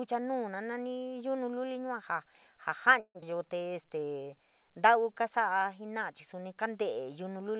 ntucha nuu nani yunu luli yua, ja janchayo te este ntau kasa’a jena’a chii suni, kante’e yunu luliun